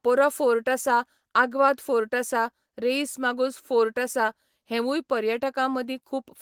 Chapora fort आसा Aguada fort आसा Reis Magos fort आसा हेंवूय पर्यटकां मदीं खुब